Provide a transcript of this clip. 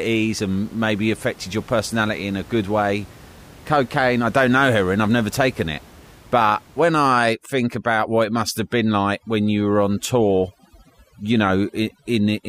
and maybe affected your personality in a good way. Cocaine, I don't know heroin, I've never taken it. But when I think about what it must have been like when you were on tour, you know, in the,